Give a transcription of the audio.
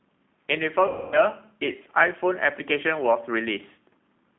in the following year its iPhone application was released